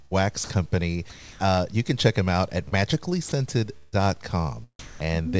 Wax Company. Uh, you can check them out at magicallyscented.com. And mm-hmm.